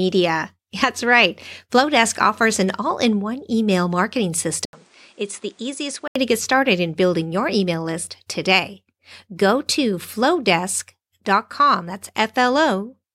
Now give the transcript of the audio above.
media? That's right. Flodesk offers an all in one email marketing system. It's the easiest way to get started in building your email list today. Go to flodesk.com. That's F L O